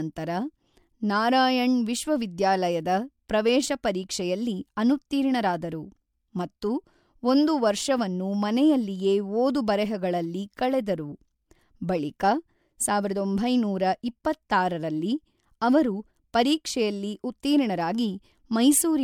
ನಂತರ, ನಾರಾಯಣ್ ವಿಶ್ವವಿದ್ಯಾಲಯದ ಪ್ರವೇಶ ಪರೀಕ್ಷೆಯಲ್ಲಿ ಅನುತ್ತೀರ್ಣರಾದರು ಮತ್ತು ಒಂದು ವರ್ಷವನ್ನು ಮನೆಯಲ್ಲಿಯೇ ಓದು-ಬರೆಹಗಳಲ್ಲಿ ಕಳೆದರು; ಬಳಿಕ ಸಾವಿರದ ಒಂಬೈನೂರ ಇಪ್ಪತ್ತಾರರಲ್ಲಿ ಅವರು ಪರೀಕ್ಷೆಯಲ್ಲಿ ಉತ್ತೀರ್ಣರಾಗಿ ಮೈಸೂರಿನ